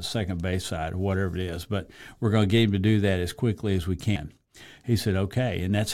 the second base side or whatever it is, but we're going to get him to do that as quickly as we can. He said, okay, and that's